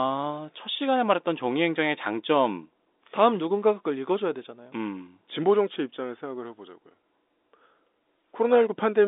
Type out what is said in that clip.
아, 첫 시간에 말했던 정의행정의 장점. 다음 누군가가 그걸 읽어줘야 되잖아요. 음. 진보정치 입장에 생각을 해보자고요. 코로나19